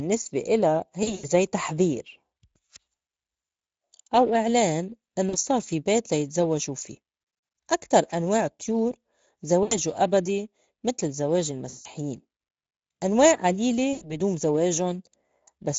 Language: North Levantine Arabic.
بالنّسبة إلا هيّ زي تحذير أو إعلان إنّو صار في بيت ليتزوّجو في. أكتر أنواع الطْيور زواجو أبدي متل زواج المسيحيّن، أنواع قليلة دوم زواجُن بس